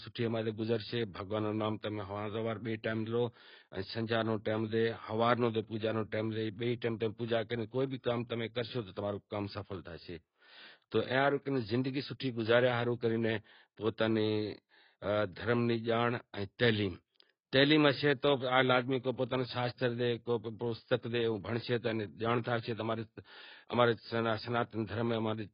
سوٹھے نمونے گزرشے، بئے ٹیم بھگوان نو نام لو ان سنجھا نو نام لو ہوارے رو پوجا کرو تو تمیں کوئی بھی کام کرشو تو تمارو کام سپھل تھیسے تو ایئا ہاروں زندگی سوٹھی گزاریا ہاروں دھرم نی جانڑ ان تعلیم ضروری سے۔ ایک وہیل او سے تو بیزو او سے اگر ایک کمزور تھئی گیو تو گاڈی نئیں ہلی شگے تو ایئا ہاروں بیاں نوں برابر